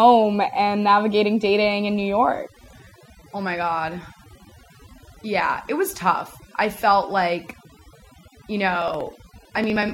home and navigating dating in new york oh my god yeah it was tough i felt like you know i mean my,